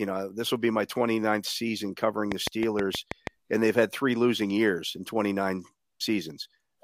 know this will be my 29th season covering the Steelers, and they've had three losing years in 29 seasons.